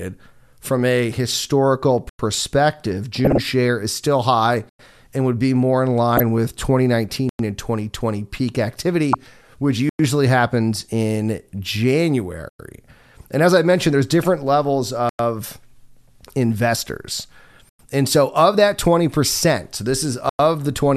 from a historical perspective. June share is still high and would be more in line with 2019 and 2020 peak activity, which usually happens in January. And as I mentioned, there's different levels of investors. And so, of that 20%, so this is of the